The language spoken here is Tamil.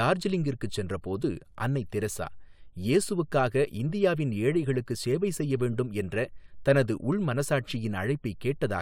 டார்ஜிலிங்கிற்குச் சென்றபோது, அன்னை தெரசா, இயேசுவுக்காக இந்தியாவின் ஏழைகளுக்குச் சேவை செய்ய வேண்டும் என்ற தனது உள் மனசாட்சியின் அழைப்பைக் கேட்டதாக